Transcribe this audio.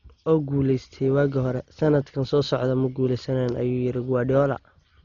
oo guulaystey waagii hore, sanadka soo socda ma guuleysan" ayuu yiri Guardiola.